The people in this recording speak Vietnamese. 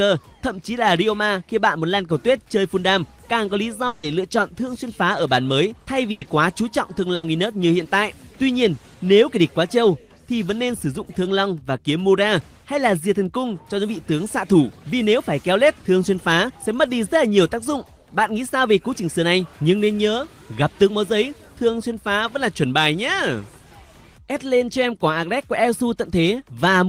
thậm chí là rioma khi bạn muốn lan cầu tuyết chơi full dam càng có lý do để lựa chọn thương xuyên phá ở bản mới thay vì quá chú trọng thương lao nghi nớt như hiện tại. Tuy nhiên, nếu kẻ địch quá trâu, thì vẫn nên sử dụng thương lăng và kiếm mua hay là diệt thần cung cho những vị tướng xạ thủ vì nếu phải kéo lết thương xuyên phá sẽ mất đi rất là nhiều tác dụng. Bạn nghĩ sao về cú chỉnh sửa này? Nhưng nên nhớ, gặp tướng máu giấy, thương xuyên phá vẫn là chuẩn bài nhá. Ép lên cho em quả Agdex của Elsu tận thế và